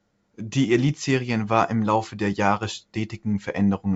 Die Elitserien war im Laufe der Jahre stetigen Veränderungen